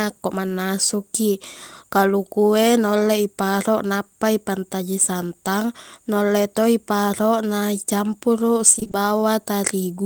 ko mannasukiq kaluku e naulle iparoq nappa ipantaji santang naulleto iparoq naicampuruq sibawa tarigu